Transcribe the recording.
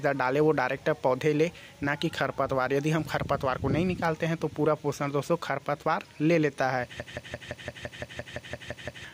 डालें वो डायरेक्ट पौधे ले ना कि खरपतवार यदि हम खरपतवार को नहीं निकालते हैं तो पूरा पोषण दोस्तों खरपतवार ले लेता है